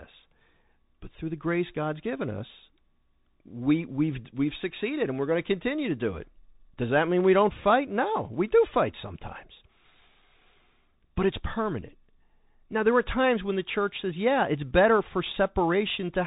But through the grace God's given us, we we've we've succeeded and we're going to continue to do it. Does that mean we don't fight? No, we do fight sometimes. But it's permanent. Now, there are times when the church says, yeah, it's better for separation to